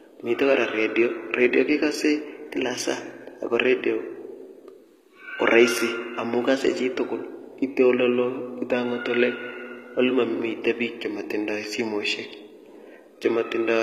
miten kora redio, redio kekose kila kila saa ako redio koroisi amun kose chitugul itei oleloo itei akot olemomii biik chetindoi simoisiek, chemo tindoi